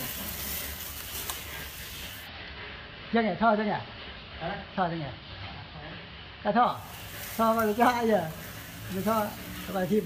ัน Jangan, saw jangan. Ha? Saw jangan. Tak saw. Saw kalau jahat je. Dia saw kalau hip